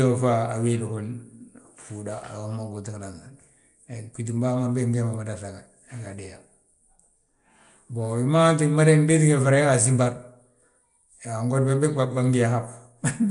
yoofi awéli ho fuuda, ayoof ma, gbítim bâa ma bég ngee ma mada ŧaga, hina adéyaa. Mbo hi maa tti mada gdéti fereŋ he ga asinbar, angod ge bàg bà bângi yo hab, laugh